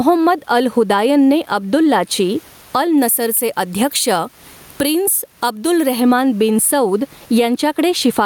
Mohammed Al हुदायनने अब्दुल्लाची, Al नसरचे अध्यक्ष, प्रिन्स अब्दुलरहमान बिन सऊद, यांच्याकडे शिफारस